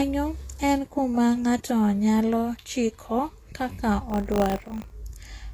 Kanyo en kuma ng'ato nyalo chiko kaka odwaro.